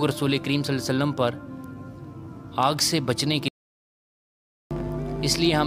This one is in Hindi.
रसूल करीम सल्लम पर आग से बचने के इसलिए हम